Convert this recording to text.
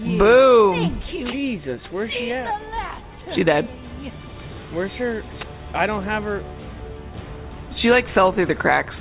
you Boom. You Jesus, where's she at? She dead. Where's her? I don't have her. She like fell through the cracks.